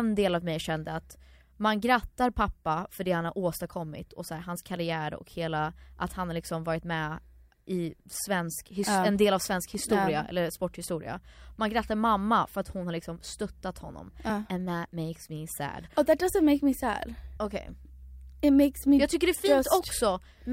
del av mig kände att man grattar pappa för det han har åstadkommit och så här, hans karriär och hela, att han har liksom varit med i svensk uh. en del av svensk historia, uh. eller sporthistoria. Man grattar mamma för att hon har liksom stöttat honom. And that makes me sad. Oh that doesn't make me sad. Okay. It makes me Jag tycker det är fint just... också,